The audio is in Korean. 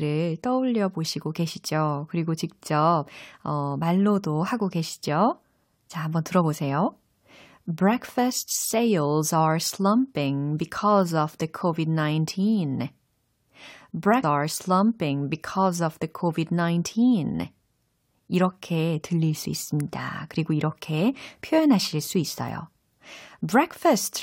떠올려 보시고 계시죠? 그리고 직접 어, 말로도 하고 계시죠? 자, 한번 들어보세요. Breakfast sales are slumping because of the COVID-19. Breakfast are slumping because of the COVID-19. 이렇게 들릴 수 있습니다. 그리고 이렇게 표현하실 수 있어요. breakfast라고